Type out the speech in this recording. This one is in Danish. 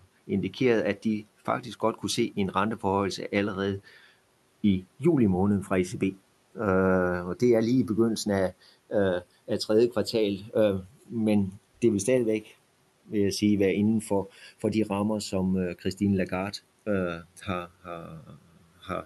indikeret, at de faktisk godt kunne se en renteforhøjelse allerede i juli måned fra ECB. Øh, og det er lige i begyndelsen af, øh, af tredje kvartal, øh, men det vil stadigvæk vil jeg sige, være inden for, for de rammer, som øh, Christine Lagarde øh, har, har, har